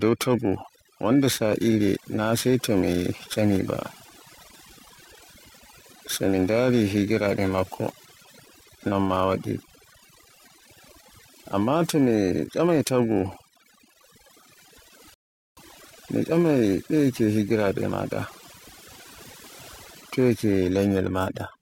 dow taagu wonde sa'ire na sey to mi tcemi ba. So mi ndari higiraaɓe makko non ma waɗi. Amma so mi tcamay, mi tcamay taagu ɓeye ke higiraaɓe maaɗa? Toye ke lanyol maaɗa?